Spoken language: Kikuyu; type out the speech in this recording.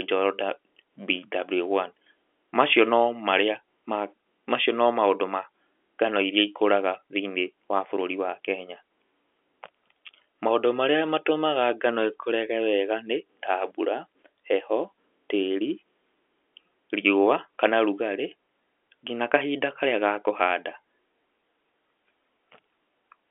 nyota bw1. Macio no marĩa macio no maũndũ ma ngano iria ikũraga thĩinĩ wa bũrũri wa Kenya. Maũndũ marĩa matũmaga ngano ĩkũre wega nĩ ta mbura, heho, tĩri, riũa, kana rugarĩ, nginya kahinda karĩa ga kũhanda.